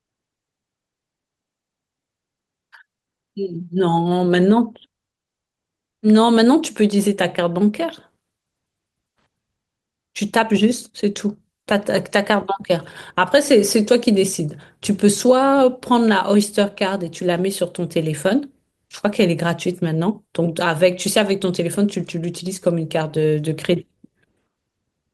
Non, maintenant, non, maintenant tu peux utiliser ta carte bancaire. Tu tapes juste, c'est tout. Ta, ta, ta carte bancaire. Après, c'est, c'est toi qui décides. Tu peux soit prendre la Oyster Card et tu la mets sur ton téléphone. Je crois qu'elle est gratuite maintenant. Donc, avec, tu sais, avec ton téléphone, tu, tu l'utilises comme une carte de, de crédit.